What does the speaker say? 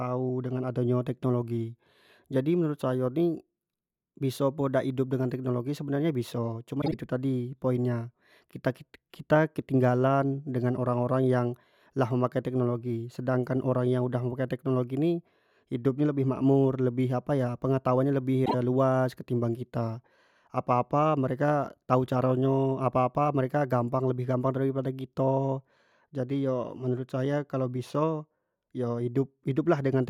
tau dengan ado nyo teknologi, jadi menurut sayo ni biso po dak hidup dengan teknologi sebenar nyo biso, cuman yo itu tadi point nya, kita ketinggalan dengan orang-orang yang lah memakai teknologi, sedangkan orang yang udah makai teknologi ni hidup lebih makmsur, lebih apa ya pengetahuan nya lebih luas ketimbang kita, apa- apa mereka tau caro nyo, apa-apa mereka lebih gampang dari pado kito jadi yo menurut sayo kalau biso yo hiduplah dengan